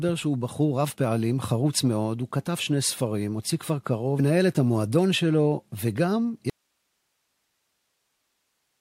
שהוא בחור רב פעלים, חרוץ מאוד, הוא כתב שני ספרים, הוציא כבר קרוב מנהל את המועדון שלו, וגם יש